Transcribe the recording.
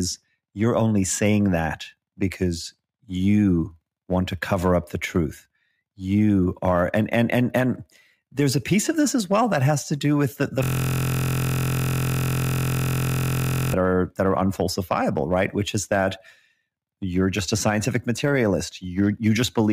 you're only saying that because you want to cover up the truth. You are, and, and, and, and, there's a piece of this as well that has to do with the, the, that are that are unfalsifiable, right? Which is that you're just a scientific materialist. You you just believe